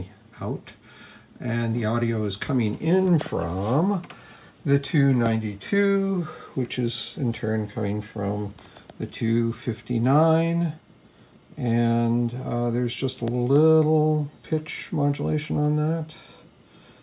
out. And the audio is coming in from the 292, which is in turn coming from the 259. And uh, there's just a little pitch modulation on that.